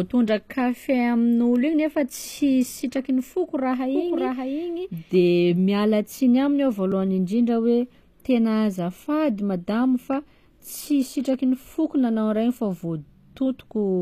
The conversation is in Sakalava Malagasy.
nahavoatondra kafe amin'olo igny nefa tsy sitraky ny foko raha igny, de miala tsiny aminy aho vôlohany indrindra hoe: tena azafady madamo fa tsy sitraky ny foko nanao regny fa voatotoko